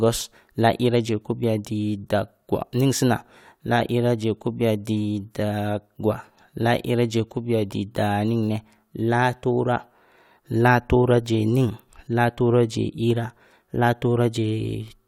laa iiraa je kub ya di ningsiinaa, laa iiraa je kub ya di daggwaa, laa iiraa je kub ya di daningne, laa tooraa, laa tooraa je ning, laa tooraa je iiraa, laa tooraa je